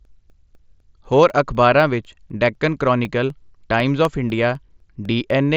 ਹੋਰ ਅਖਬਾਰਾਂ ਵਿੱਚ Deccan Chronicle, Times of India, DNA.